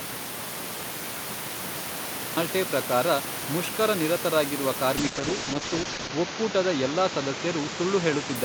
ಗ್ನಾಲ್ಟೆ ಪ್ರಕಾರ, ಮುಷ್ಕರನಿರತರಾಗಿರುವ ಕಾರ್ಮಿಕರು ಮತ್ತು ಒಕ್ಕೂಟದ ಎಲ್ಲಾ ಸದಸ್ಯರು ಸುಳ್ಳು ಹೇಳುತ್ತಿದ್ದಾರೆ.